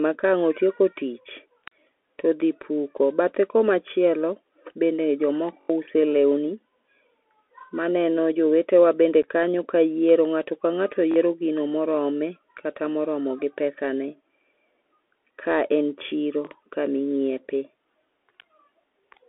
ma kotieko tic todhi puko. Bathe komachielo bende jomoko use lewni maneno jowetewa bende kanyo kayiero ,ngato ka ngato yiero gno morome kata moromo gi pesane. Ka en chiero kama inyiepe